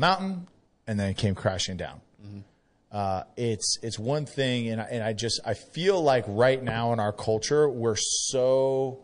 mountain, and then came crashing down. Mm-hmm. Uh, it's it's one thing, and I, and I just I feel like right now in our culture we're so